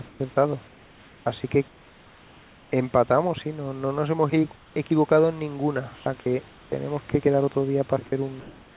acertado. Así que empatamos, sí, no, no nos hemos equ- equivocado en ninguna. O sea que tenemos que quedar otro día para hacer un